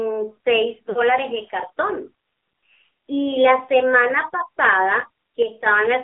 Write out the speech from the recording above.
en 6 dólares el cartón y la semana pasada que estaba en el